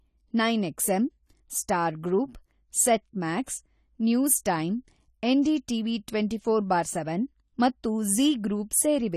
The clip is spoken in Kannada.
ಒಂಬತ್ತು XM., Star group, Set Max, News Time, NDTV twenty four seven ಮತ್ತು ಝೀ ಗ್ರೂಪ್ ಸೇರಿವೆ.